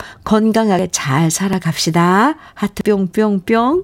건강하게 잘 살아갑시다. 하트 뿅뿅뿅.